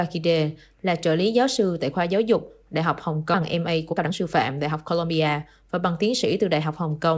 Kobakide là trợ lý giáo sư tại khoa giáo dục Đại học Hồng Kông. bằng MA của cao đẳng sư phạm Đại học Columbia và bằng tiến sĩ từ Đại học Hồng Kông.